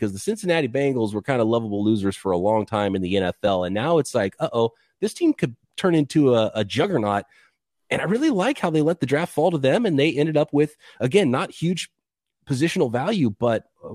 Because the Cincinnati Bengals were kind of lovable losers for a long time in the NFL. And now it's like, uh oh, this team could turn into a, a juggernaut. And I really like how they let the draft fall to them and they ended up with, again, not huge positional value, but uh,